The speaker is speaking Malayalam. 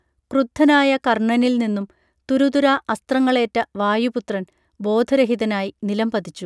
ക്രുദ്ധനായ കർണനിൽനിന്നും തുരുതുരാ അസ്ത്രങ്ങളേറ്റ വായുപുത്രൻ ബോധരഹിതനായി നിലംപതിച്ചു